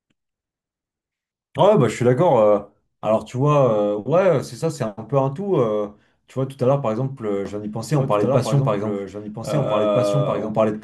Ouais, bah, je suis d'accord. euh, alors, tu vois, euh, ouais, euh, c'est ça, c'est un peu un tout. euh, tu vois, tout à l'heure, par exemple, euh, j'en ai pensé, on parlait de passion, par exemple. Euh, on parlait de